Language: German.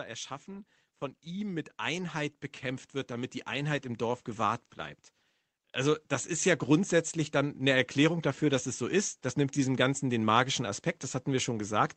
erschaffen, von ihm mit Einheit bekämpft wird, damit die Einheit im Dorf gewahrt bleibt. Also das ist ja grundsätzlich dann eine Erklärung dafür, dass es so ist. Das nimmt diesem Ganzen den magischen Aspekt, das hatten wir schon gesagt.